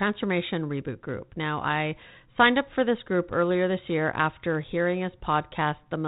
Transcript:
Transformation Reboot Group. Now, I signed up for this group earlier this year after hearing his podcast, The